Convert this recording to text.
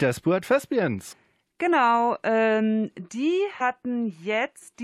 Desperate Thespians. Genau, ähm, die hatten jetzt